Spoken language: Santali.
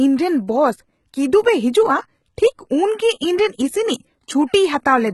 ᱤᱧᱨᱮᱱ ᱵᱚᱥ ᱠᱤᱫᱩᱵᱽ ᱮ ᱦᱤᱡᱩᱜᱼᱟ ᱴᱷᱤᱠ ᱩᱱᱜᱮ ᱤᱧᱨᱮᱱ ᱤᱥᱤᱱᱤᱡ ᱪᱷᱩᱴᱤᱭ ᱦᱟᱛᱟᱣ